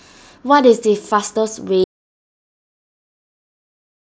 what is the fastest way